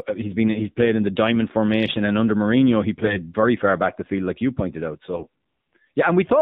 he's been he's played in the diamond formation, and under Mourinho, he played very far back the field, like you pointed out. So, yeah, and we thought